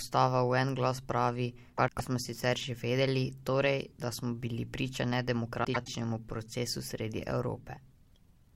ustava v en glas pravi, kar smo sicer že vedeli, torej, da smo bili priča nedemokratičnemu procesu sredi Evrope.